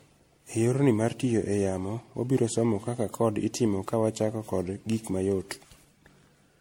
Eyorni mar tiyo eyamo, wabiro somo kaka code itimo kawachako kod gik mayot.